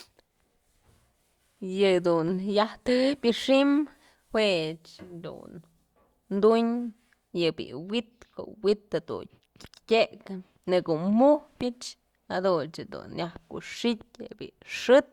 Yëdun yaj tëbyë xi'im juëch bi'i dun tuñ yë bi'i wi'it ko'o wi'it jedun tyekë nëkomujpyëch jaduchë jedun nyaj kuxityë je'e bi'i xët's